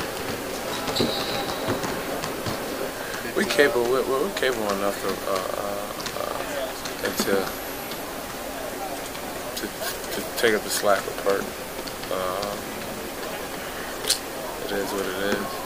We capable. We're, we're capable enough uh, uh, and to, to, to take up the slack apart. Um, it is what it is